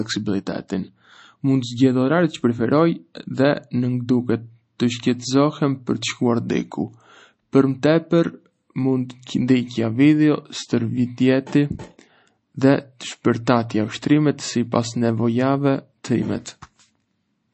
fleksibilitetin. Mund të zgjedh oraret çë preferoj dhe ngë duhet të shqetësohem për të shkuar diku. Për më tepër, mund të ndiqja video stërvitjeje dhe të përshtatja ushtrimet sipas nevojave të imet.